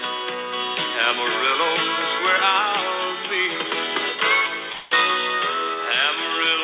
Amarillo's where I'll be. Amarillo